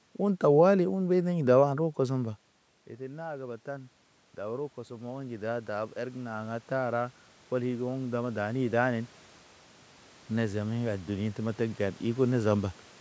Un tawali, un bediŋ dawaro kosoŋ mba, ete nag batan, dawro kosomo̰ ge njida daab. Be herg na tara, holiŋ ge o̰ŋ dama danen. Ne zami at duni te ma teg gad i ku ne zamba,